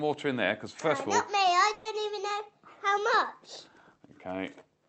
water in there because first uh, of all... Not me, I don't even know how much. Okay.